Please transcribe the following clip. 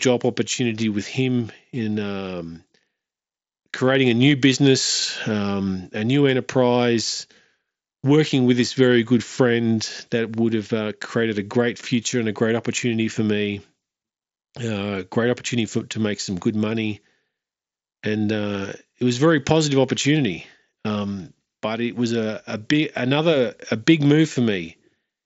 job opportunity with him in um, creating a new business, um, a new enterprise, working with this very good friend that would have uh, created a great future and a great opportunity for me, uh, great opportunity for, to make some good money. And uh, it was a very positive opportunity. Um, but it was a, a big another a big move for me